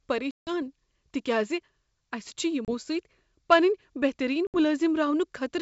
پریشان، تکیاز اسہ چھ یمو سۭتۍ پنٛنہ بہترین ملٲزم راونک خطرٕ۔